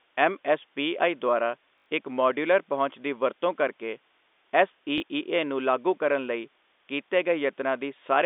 MSPI ਦੁਆਰਾ ਇੱਕ modular ਪਹੁੰਚ ਦੀ ਵਰਤੋਂ ਕਰਕੇ ਐਸਈਈਏ ਨੂੰ ਲਾਗੂ ਕਰਨ ਲਈ ਕੀਤੇ ਗਏ ਯਤਨਾਂ ਦੀ ਸਾਰੇ